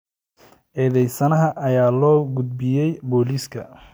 Eedeysanaha ayaa loo gudbiyay booliiska.